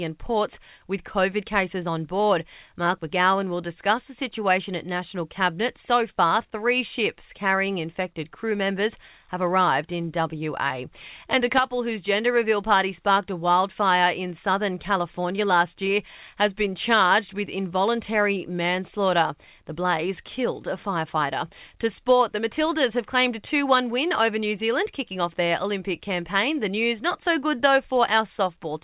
ports with COVID cases on board. Mark McGowan will discuss the situation at National Cabinet. So far, three ships carrying infected crew members have arrived in WA. And a couple whose gender reveal party sparked a wildfire in Southern California last year has been charged with involuntary manslaughter. The blaze killed a firefighter. To sport, the Matildas have claimed a 2 1 win over New Zealand, kicking off their Olympic campaign. The news not so good though for our softball